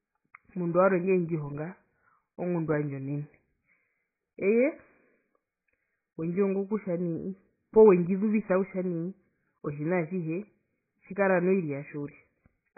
omundu warwe ngwendjihonga ongundwandje onene, eye wendjihonga kutja nai poo wendjizuvisa kutja nai otjina atjihe tjikara noiri yatjo uriri